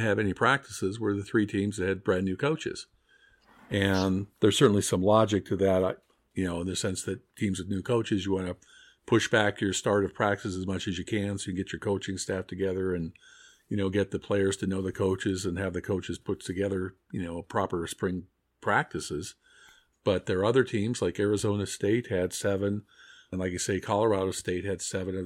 have any practices were the three teams that had brand new coaches. And there's certainly some logic to that, you know, in the sense that teams with new coaches, you want to push back your start of practice as much as you can so you can get your coaching staff together and, you know, get the players to know the coaches and have the coaches put together, you know, proper spring practices. But there are other teams like Arizona State had seven. And like I say, Colorado State had seven of